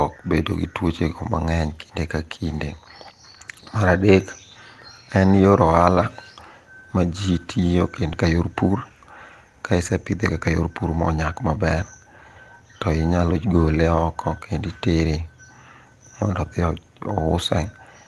bedo gi tuochego mang'eny kinde ka kinde. Mar adek en ni yor ohala ma ji tiyo kendo kaka yor pur, ka isepidhe kaka yor pur monyak maber, to inyalo gole oko kendo itere mondo odhi ouse